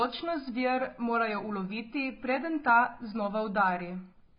zver morajo uloviti, preden ta znova udari.